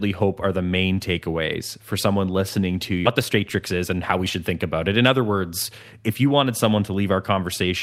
hope are the main takeaways for someone listening to you what the Statrix is and how we should think about it. In other words, if you wanted someone to leave our conversation